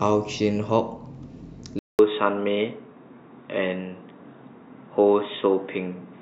Ow Chin Hock Low Sanmay and Ho SOU Ping